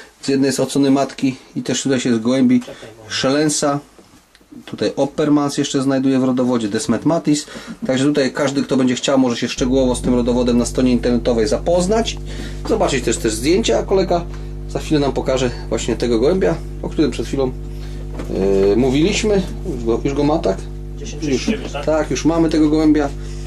z jednej z oceny matki i też tutaj się z gołębi Szelensa Tutaj Oppermans jeszcze znajduje w rodowodzie Desmet Matis. Także tutaj każdy, kto będzie chciał, może się szczegółowo z tym rodowodem na stronie internetowej zapoznać. Zobaczyć też też zdjęcia, a kolega za chwilę nam pokaże właśnie tego gołębia, o którym przed chwilą yy, mówiliśmy. Już go, już go ma, tak? 10, już, tak? tak? już mamy tego gołębia.